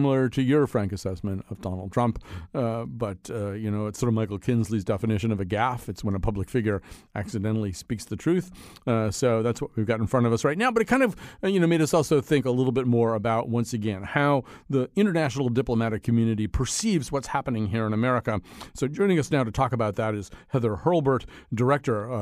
similar to your frank assessment of Donald Trump, uh, but uh, you know it's sort of Michael Kinsley's definition of a gaffe. It's when a public figure accidentally speaks the truth. Uh, so that's what we've got in front of us right now. But it kind of uh, you know made us also think a little bit more about once again how the international diplomatic community perceives what's happening here in America. So joining us now to talk about that is Heather Hurlburt, director uh,